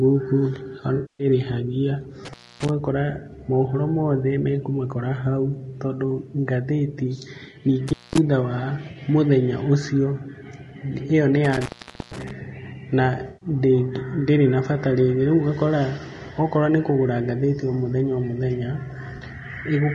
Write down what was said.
ona ndĩrĩhagia. Ũgakora mohoro mothe mekũmakora hau tondũ ngathĩti, ningĩ thutha wa mũthenya ũcio ĩyo na ndĩrĩ na bata rĩngĩ, rĩu ũgakora okorwo nĩ kũgũra ngathĩti o mũthenya o mũthenya ĩgũkorwo